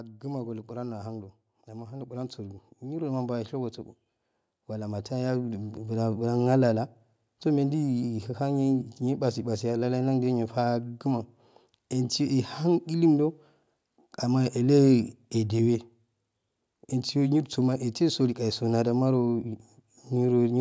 fagamo go ruquranso mabogoshego so wala matayogo bula alala socaenme jinhan nai basebase alala yandijan fagma ehsiyo ehan elimdo amma, ele ejewe ensiyo nin soma ate sole aso najamaro niru